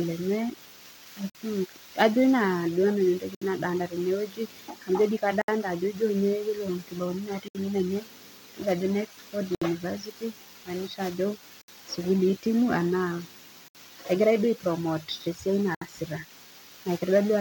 ninye ama jo kadolita ajo ijo ninye ajo University hitimu ashu egirai apromote tesiai naasita naa